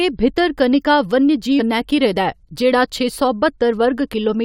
एह्‌‌ भितरकनिका वन्यजीव कन्नै घिरे दा ऐ, जेह्‌‌ड़ा छे सौ बत्तर वर्ग किलोमीटर